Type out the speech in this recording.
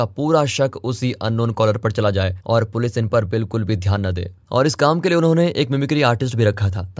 पूरा शक उसी अननोन कॉलर पर चला जाए और पुलिस इन पर बिल्कुल भी ध्यान न दे और इस काम के लिए उन्होंने एक मिमिक्री आर्टिस्ट भी रखा था